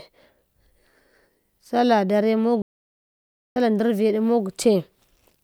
sallah dare mogche, sallah ndarvide mogche